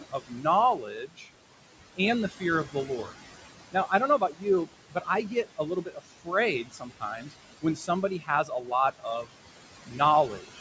of knowledge and the fear of the Lord. Now, I don't know about you, but I get a little bit afraid sometimes when somebody has a lot of knowledge